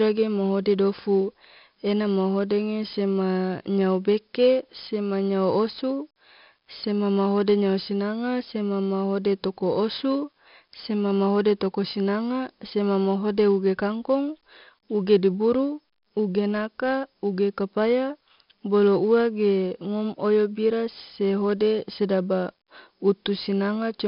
ge mahode dofu, ena mahode sema nyao beke, sema nyao osu, sema mahode nyao sinanga, sema mahode toko osu, sema mahode toko sinanga, sema mahode uge kangkong, uge diburu, uge naka, uge kopaya, bolo ua ge ngom oyo bira se hode sedaba utu sinanga